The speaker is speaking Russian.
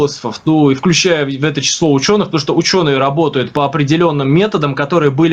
философов, то и включая в это число ученых, то что ученые работают по определенным методам, которые были